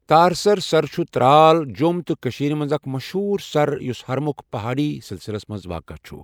ٹارسَر سَر چھُ ترال، جۆم تہٕ کٔشیٖرِ منٛز اَكھ مَشہوٗر سَر یۄس ہَرمُکھ پَہأڈی سِلسِلس منٛز واقَہ چھُ